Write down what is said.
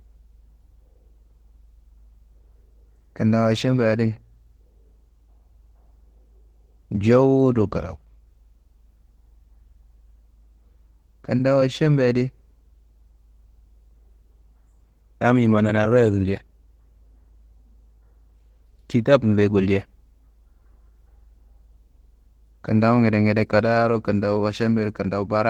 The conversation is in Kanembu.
Kintawu ašembe adi jowuro kiraku, kintawu ašembe adi, yammiyi mana nariroyi gulce, kitabinumbe gulce, kintawu ngedegnede kadaaro, kintawu ašembero kintawu